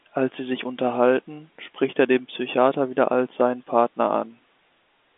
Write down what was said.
Als sie sich unterhalten, spricht er den Psychiater wieder als seinen Partner an.